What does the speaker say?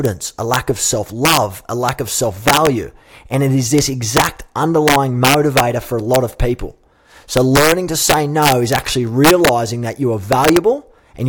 a lack of self love, a lack of self value. And it is this exact underlying motivator for a lot of people. So, learning to say no is actually realizing that you are valuable and